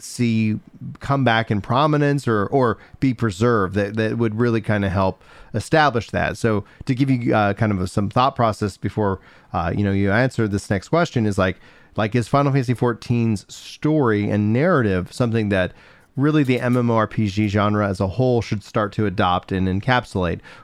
see come back in prominence or or be preserved that that would really kind of help establish that so to give you uh, kind of a, some thought process before uh, you know you answer this next question is like like is final fantasy XIV's story and narrative something that really the mmorpg genre as a whole should start to adopt and encapsulate